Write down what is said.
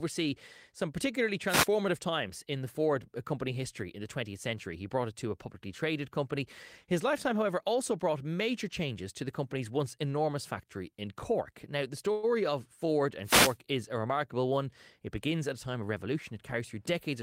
oversee some particularly transformative times in the Ford uh, company history in the 20th century. He brought it to a publicly traded company. His lifetime, however, also brought major changes to the company's once enormous factory in Cork. Now, the story of Ford and Cork is a remarkable one. It begins at a time of revolution, it carries through decades